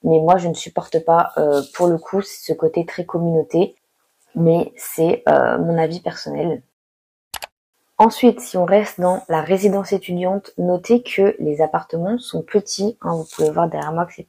mais moi je ne supporte pas euh, pour le coup ce côté très communauté, mais c'est euh, mon avis personnel. Ensuite, si on reste dans la résidence étudiante, notez que les appartements sont petits, hein, vous pouvez voir derrière moi que c'est